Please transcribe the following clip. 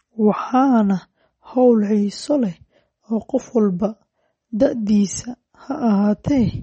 waana hawl xiiso leh oo qof walba da’diisa ha ahaatee